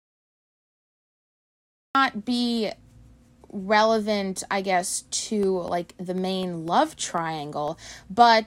disagree. not be relevant, I guess, to like the main love triangle, but